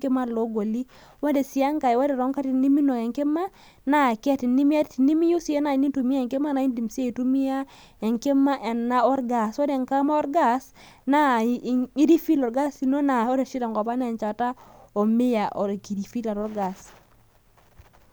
enkima iloogoli. ore sii enkae ore too nkatitin neminok enkima, naa tenimiyieu sii naaji nintumia enkima naa idim sii aitumia enkima orgas, naa ore oshi tenkop ang naa enchata enkirifilata orgas.